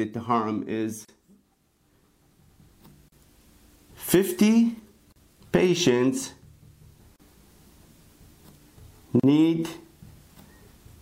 to harm, is 50 patients need